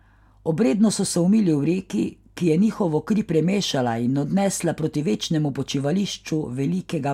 Obredno so se umili v reki, ki je njihovo kri premešala in odnesla proti večnemu počivališču velikega